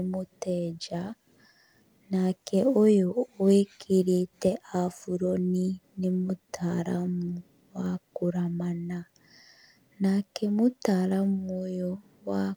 mũtenja, nake ũyũ wĩkĩrĩte aburoni nĩ mũtaramu wa kũramana. Nake mũtaramu ũyũ wa